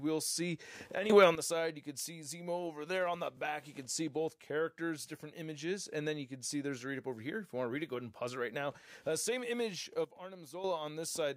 We'll see. Anyway, on the side, you can see Zemo over there. On the back, you can see both characters, different images. And then you can see there's a read up over here. If you want to read it, go ahead and pause it right now. Uh, same image of Arnim Zola on this side,